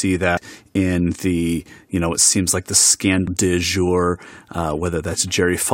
that in the, you know, it seems like the scandal de jour, uh, whether that's Jerry